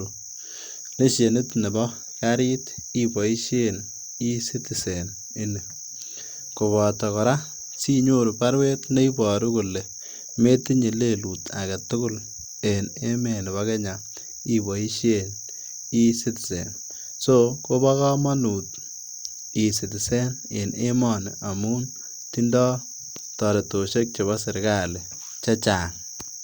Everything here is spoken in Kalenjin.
lesienit neboo karit iboisien [cs[eCitizen ini ,koboto koraa sinyoru baruet neboru kole metinyee lelut aketugul en emet nebo Kenya iboisien [cs[eCitizen so koboo komonut eCitizen en emonu amun tindoo toretosiekab chebo serkali chechang.